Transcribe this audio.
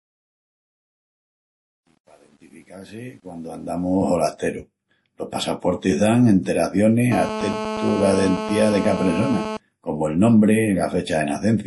entrenacionalis cruzal i pa dentifical-si quandu andamus holasterus. Los passaportis dan enteracionis a tentu la dentiá de cá pressona, comu'l nombri, la fecha de nacencia